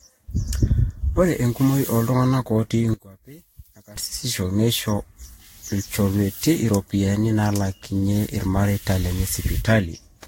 ore enkumoi ooltung'anak ootii inkuapi ekarsisisho neisho ilchorueti iropiyiani naalaakinye irmareita lenye sipitali